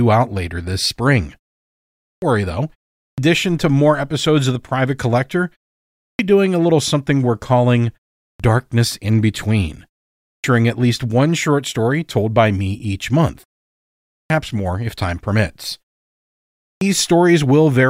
out later this spring. worry though, addition to more episodes of The Private Collector, be doing a little something we're calling Darkness in Between, featuring at least one short story told by me each month. Perhaps more if time permits. These stories will vary